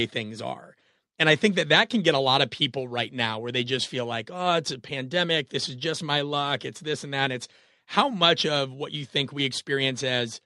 things are. And I think that that can get a lot of people right now where they just feel like, oh, it's a pandemic. This is just my luck. It's this and that. It's how much of what you think we experience as